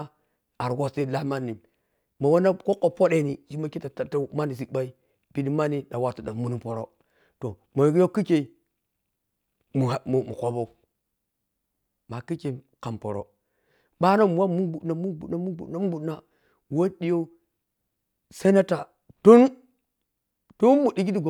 ati wassi sibbamanni wa wana kwokwo fodheni sima khere ta sadha manni sibba te pishi manna dha wata ghenmunum poro mayhe khikhe munkhabhuu ma’a khikhem kham poro bwano momi muwau mun gbwadhina mungbwadhuna mungbadhina wah dhitho senetor tun tin modhigito